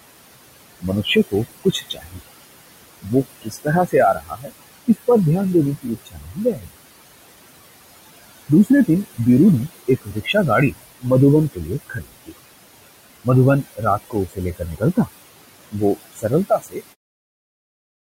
मनुष्य को कुछ चाहिए वो किस तरह से आ रहा है इस पर ध्यान देने की इच्छा नहीं रह गई दूसरे दिन बीरू ने एक रिक्शा गाड़ी मधुबन के लिए खरीद दी मधुबन रात को उसे लेकर निकलता वो सरलता से दो तीन रुपए ले